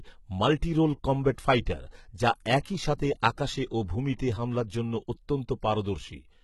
multirole combat fighter যা একইসাথে আকাশে ও ভূমিতে হামলার জন্য অত্যন্ত পারদর্শী